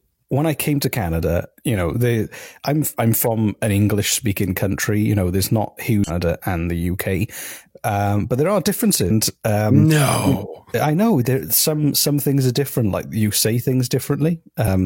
when I came to Canada, you know, the I'm I'm from an English speaking country. You know, there's not huge Canada and the UK, um, but there are differences. And um, no, I know there some some things are different. Like you say things differently, um,